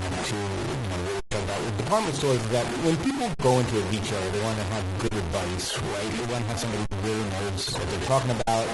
back to you know what we talking about with department stores is that when people go into a retailer, they want to have good advice, right? They want to have somebody who really knows what they're talking about